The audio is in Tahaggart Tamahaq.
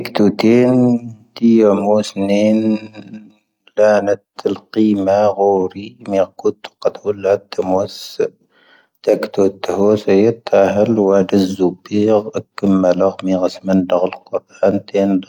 ⵍⴰⵀⵉⴰ ⵜoⵓⵏⴰⵜ.